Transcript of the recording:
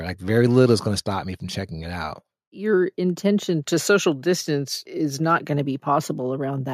Like very little is going to stop me from checking it out. Your intention to social distance is not going to be possible around